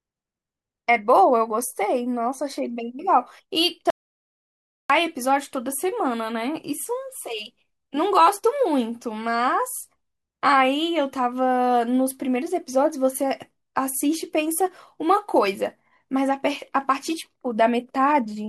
É boa, eu gostei. Nossa, achei bem legal. E sai episódio toda semana, né? Isso eu não sei. Não gosto muito, mas aí eu tava nos primeiros episódios, você assiste e pensa uma coisa, mas a, per- a partir tipo, da metade,